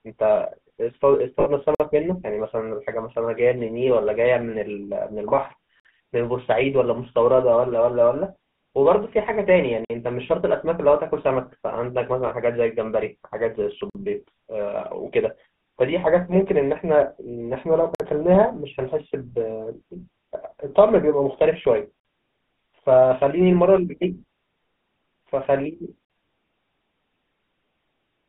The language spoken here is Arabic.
انت اصطاد- اصطادنا السمك منه يعني مثلا الحاجة مثلا جاية من النيل ولا جاية من ال- من البحر من بورسعيد ولا مستوردة ولا ولا ولا وبرضه في حاجة تاني يعني انت مش شرط الأسماك اللي هو تاكل سمك فعندك مثلا حاجات زي الجمبري حاجات زي السبيط آه وكده فدي حاجات ممكن ان احنا ان احنا لو اكلناها مش هنحس ب الطعم بيبقى مختلف شوية فخليني المرة اللي جاية فخليني